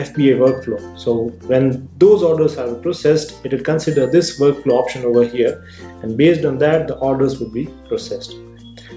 FBA workflow. So when those orders are processed, it will consider this workflow option over here. And based on that, the orders would be processed.